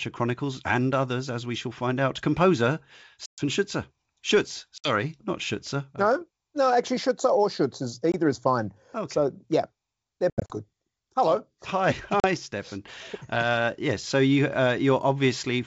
Chronicles, and others, as we shall find out, composer Stephan Schützer. Schutz, sorry, not Schützer. No, no, actually, Schützer or Schutz is either is fine. Okay. So, yeah, they're both good. Hello. Hi, hi, Stephan. Uh, yes, so you uh, you're obviously